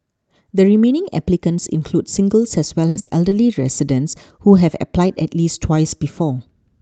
the remaining applicants include singles as well as elderly residents who have applied at least twice before